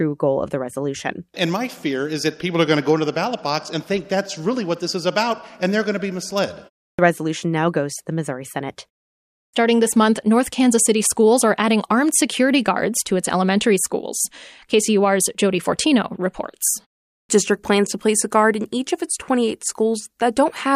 true goal of the resolution. And my fear is that people are going to go into the ballot box and think that's really what this is about, and they're going to be misled. resolution now goes to the Missouri Senate. Starting this month, North Kansas City schools are adding armed security guards to its elementary schools. KCUR's Jodi Fortino reports. district plans to place a guard in each of its 28 schools that don't have